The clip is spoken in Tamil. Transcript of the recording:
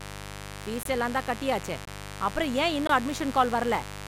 ஃபீஸ் எல்லாம் தான் கட்டியாச்சே அப்புறம் ஏன் இன்னும் அட்மிஷன் கால் வர்ல?